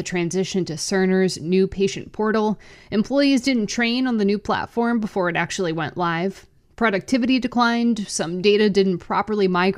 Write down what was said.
transition to Cerner's new patient portal. Employees didn't train on the new platform before it actually went live. Productivity declined. Some data didn't properly migrate